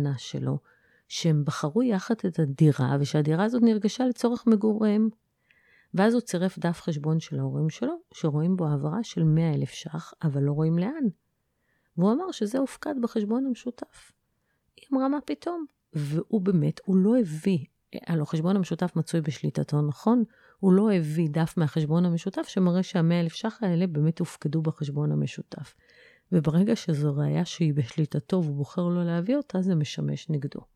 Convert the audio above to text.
שלו, שהם בחרו יחד את הדירה, ושהדירה הזאת נרגשה לצורך מגוריהם. ואז הוא צירף דף חשבון של ההורים שלו, שרואים בו העברה של 100,000 ש"ח, אבל לא רואים לאן. והוא אמר שזה הופקד בחשבון המשותף. היא אמרה, מה פתאום? והוא באמת, הוא לא הביא, הלוא חשבון המשותף מצוי בשליטתו, נכון? הוא לא הביא דף מהחשבון המשותף שמראה שהמאה אלף ש"ח האלה באמת הופקדו בחשבון המשותף. וברגע שזו ראייה שהיא בשליטתו והוא בוחר לא להביא אותה, זה משמש נגדו.